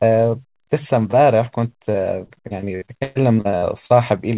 أه لسه امبارح كنت أه يعني بكلم آه، صاحب إلي